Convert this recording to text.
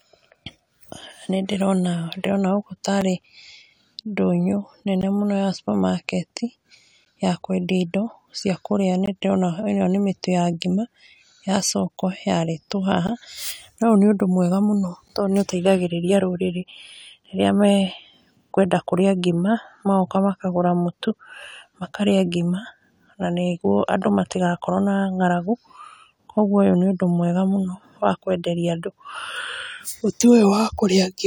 Nĩ ndĩrona, nĩ ndĩrona gũkũ ta rĩ ndũnyũ nene mũno ya supermarket ya kwendia indo cia kũrĩa, nĩ ndĩrona ĩno nĩ mĩtu ya ngima ya Soko yarĩtwo haha, na ũyũ nĩ ũndũ mwega mũno, tondũ nĩ ũteithagĩrĩria rũrĩrĩ rĩrĩa mekwenda kũrĩa ngima magoka makagũra mũtu, makarĩa ngima, na nĩguo andũ matigakorwo na ng'aragu, kogwo ũyũ nĩ ũndũ mwega mũno wa kwenderia andũ mũtu ũyũ wa kũrĩa